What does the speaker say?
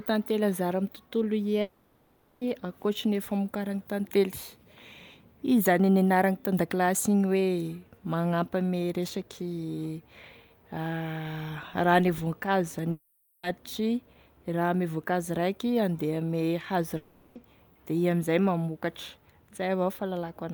tantely anzara ame tontolo ankoatry ne famokaragny tantely izy zany e nenarany tan-dakilasy igny hoe magnampy ame resaky raha ne voankazo zany, mitatitry raha ame voankazo raiky handeha ame hazo da igny amizay e mamokatry izay avao e fahalalako